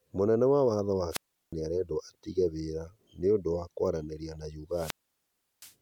Mũnene wa watho wa nĩarendwo atĩge wĩra nĩundũ wa kwaranĩria na